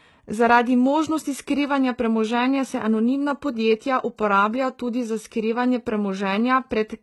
Zaradi možnosti skrivanja premoženja se anonimna podjetja uporablja tudi za skrivanje premoženja pred